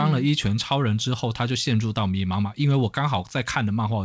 了一拳超人之后，他就陷入到迷茫嘛？因为我刚好在看的漫画，我